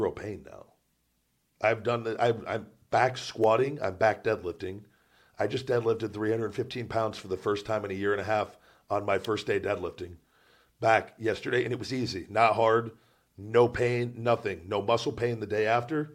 pain now. I've done that. I'm, back squatting. I'm back deadlifting. I just deadlifted 315 pounds for the first time in a year and a half on my first day deadlifting back yesterday, and it was easy, not hard, no pain, nothing, no muscle pain the day after.